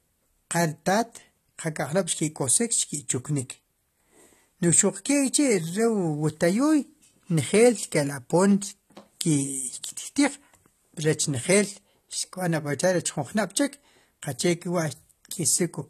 qa ri taat, qa ki ajk'lob' xki'kosiik xki'chukniik, no'j xuqkee k'chi' wu tayuuy njeel ke'la'poom ki' ktiij. rech njeel xtkb'aan aprovechaar ju jnoob'chik. qache kewa' xtk'isik wu